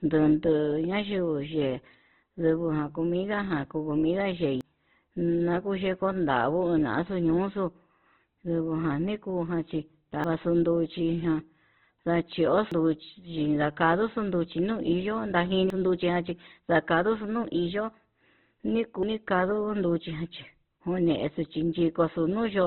ndandu nayungu ye'e, ndeguo comijan ndandungue ye'í nakuu ndenguo yanguo naxuu ñuxu ndungujan nikujan chí, ndavaxuu nruchi ján ndachioxo nruchi ndakaduxu nruchí nuu iyo'o ndajinixo nruchi ha'a chí ndakdu xuu nuu iyo nikuu nikandu chí unexo ninchiguo ngoxuu nuu